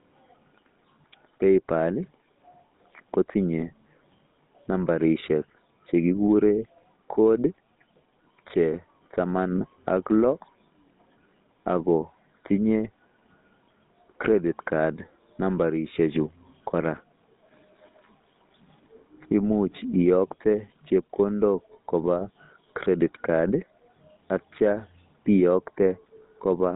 Paypal kotinye nambarisiek che kigure code che taman ak lo ago tinye credit card nmabarishek chu kora. Imuch iyokte chepkondok koba credit card ak kityo iyokte koba